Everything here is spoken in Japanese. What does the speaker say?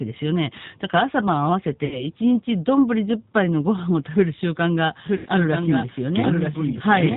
けですよね。だから朝晩合わせて、1日丼10杯のご飯を食べる習慣があるらしいんですよね。丼10